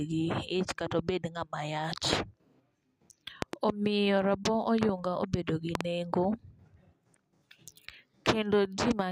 gi ich kata obed ng'ama yach. Omiyo rabo oyunga obedo gi nengo kendo ji